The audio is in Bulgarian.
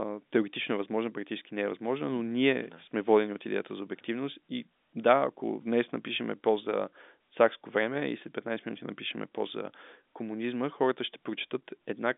теоретично е възможно, практически не е възможно, но ние да. сме водени от идеята за обективност и да, ако днес напишеме по за царско време и след 15 минути напишеме по за комунизма, хората ще прочитат еднакво,